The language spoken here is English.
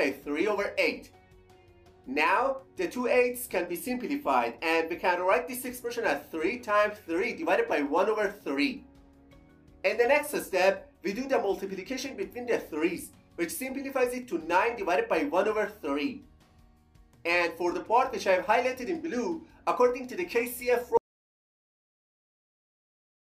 by 3 over 8. Now, the two 8's can be simplified and we can write this expression as 3 times 3 divided by 1 over 3. In the next step, we do the multiplication between the 3's, which simplifies it to 9 divided by 1 over 3. And for the part which I have highlighted in blue, according to the KCF